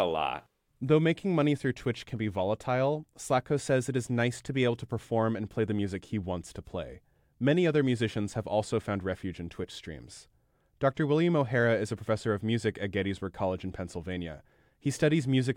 a lot. Though making money through Twitch can be volatile, Slacko says it is nice to be able to perform and play the music he wants to play. Many other musicians have also found refuge in Twitch streams. Dr. William O'Hara is a professor of music at Gettysburg College in Pennsylvania. He studies music